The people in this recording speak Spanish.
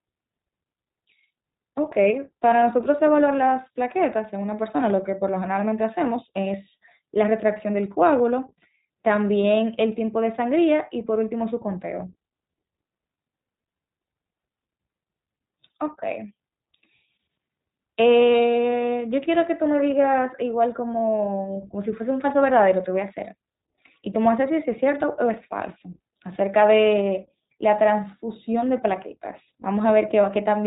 Ok, para nosotros evaluar las plaquetas en una persona, lo que por lo generalmente hacemos es la retracción del coágulo, también el tiempo de sangría y por último su conteo. Ok. Eh, yo quiero que tú me digas igual como, como si fuese un falso verdadero, te voy a hacer. Y tú me vas a decir si es cierto o es falso acerca de la transfusión de plaquetas. Vamos a ver qué, qué tan